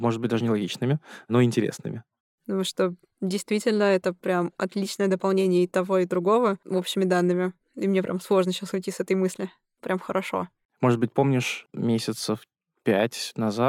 может быть, даже не логичными, но интересными. Потому ну, что действительно это прям отличное дополнение и того, и другого общими данными. И мне прям сложно сейчас уйти с этой мысли. Прям хорошо. Может быть, помнишь месяцев пять назад